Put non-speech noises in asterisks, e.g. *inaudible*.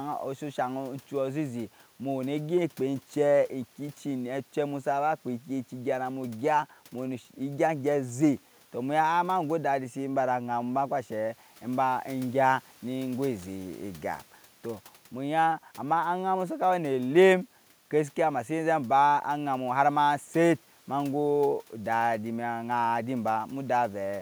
sushang ugchu zizɛ mu wɛi ni egyi kpincɛ ekicin *hesitation* ucɛmu saba kpa enkigya namu gya mu wɛi ni *hesitation* engya gɛzɛ tɔɔ muya ma gɔɔ dadi masi ba da angamu ba kpashe mba egya nɛ gɔɔ zɛ ɛgap tɔɔ muya ama agamu sava wɛi nɛ dim gaskiya masi zɛ ba ajamu har ma sɛt ma gɔɔ odadi ma ajadin ba muda vɛi